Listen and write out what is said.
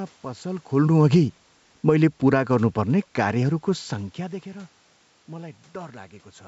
पसल खोल्नुअघि मैले पुरा गर्नुपर्ने कार्यहरूको सङ्ख्या देखेर मलाई डर लागेको छ।